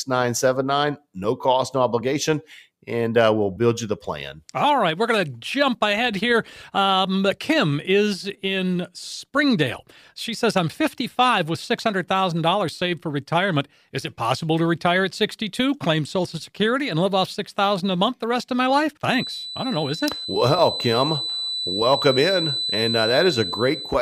6979. No cost, no obligation and uh, we'll build you the plan. All right, we're going to jump ahead here. Um, Kim is in Springdale. She says, I'm 55 with $600,000 saved for retirement. Is it possible to retire at 62, claim Social Security, and live off 6000 a month the rest of my life? Thanks. I don't know, is it? Well, Kim, welcome in. And uh, that is a great